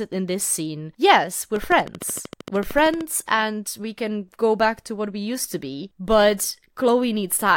it in this scene. Yes, we're friends. We're friends and we can go back to what we used to be, but Chloe needs